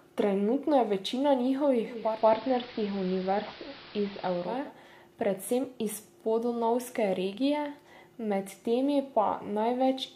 Trenutno je večina njihovih partnerskih univerz iz Evrope, predvsem iz podonavske regije, med temi pa največ